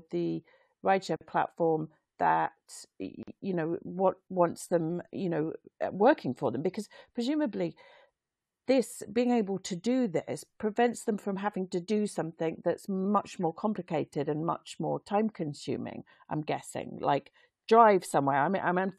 the rideshare platform that you know what wants them you know uh, working for them because presumably this being able to do this prevents them from having to do something that's much more complicated and much more time consuming i'm guessing like drive somewhere i mean i'm